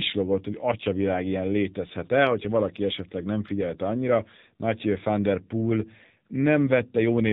pislogott, hogy atyavilág ilyen létezhet-e, hogyha valaki esetleg nem figyelte annyira, Mathieu van der Poel nem vette jó